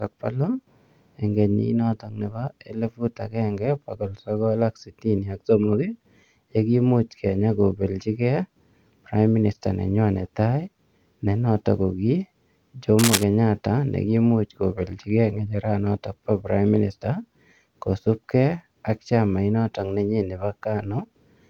bo loo eng kenyiit notoon bo elibut agengee bogol sogol ak sitini ak somok ye koimuuch Kenya kobeljigei [prime minister] nenyoon netai ii ne notoon ko kiit jomo Kenyatta ko komuuch kobeljigei ngerecheret notoon bo [prime minister] kosupkei ak chamait notoon nebo [kanya alliance national party]